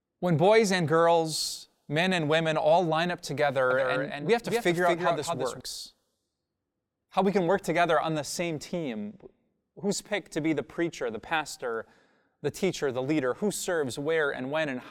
When boys and girls, men and women all line up together, and we have to figure out how this works. How we can work together on the same team. Who's picked to be the preacher, the pastor, the teacher, the leader? Who serves where and when and